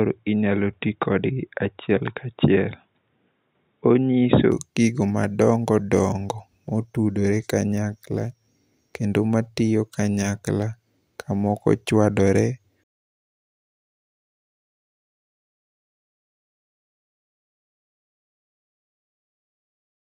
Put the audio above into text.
inyalo ti kodgi achiel ka achiel. Onyiso gigo madongo dongo motudore kanyakla, kendo matiyo kanyakla, ka moko chwadore